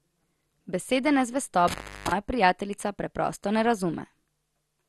Besede nezvestoba moja prijateljica preprosto ne razume.